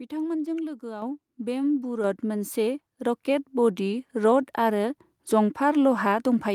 बिथांमोनजों लोगोआव बेम बू र'ड, मोनसे रकेट बडी र'ड आरो जंफार लहा दंफायोमोन।